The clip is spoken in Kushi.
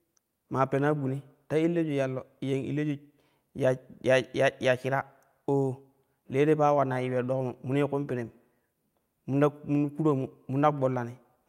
maa pena guni ta illaju yallo ye illaju ya ya ya ya shira oo le te pa ulannai yiu ye ɗokmu mini ƙum pirim mun ta ku mun kuro mu mun ta gbollani